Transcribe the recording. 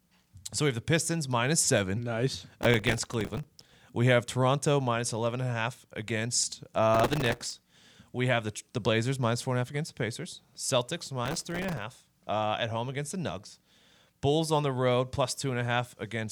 So we have the Pistons minus seven Nice. against Cleveland. We have Toronto minus minus eleven and a half against uh, the Knicks. We have the, the Blazers minus four and a half against the Pacers. Celtics minus three and a half uh, at home against the Nugs. Bulls on the road plus two and a half against